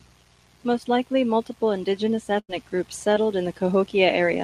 Most likely multiple indigenous ethnic groups settled in the Cahokia area.